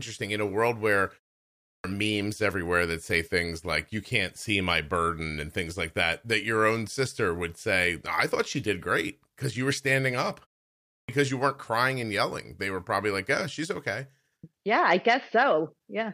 interesting in a world where are memes everywhere that say things like you can't see my burden and things like that that your own sister would say, "I thought she did great because you were standing up." because you weren't crying and yelling. They were probably like, "Oh, she's okay." Yeah, I guess so. Yeah.